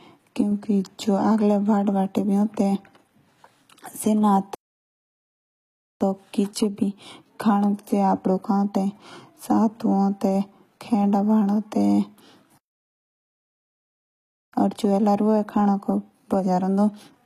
क्योकी आगे के नहाए-धोए। सो सतु खाओ ते या खंडा खाओ